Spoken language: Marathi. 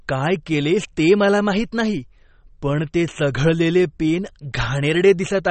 काय केलेस ते मला माहीत नाही, पण ते चघळलेले पेन घाणेरडे दिसत